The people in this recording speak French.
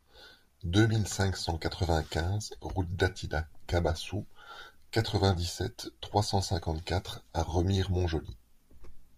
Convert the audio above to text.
deux mille cinq cent quatre-vingt-quinze route d'Attila Cabassou, quatre-vingt-dix-sept, trois cent cinquante-quatre à Remire-Montjoly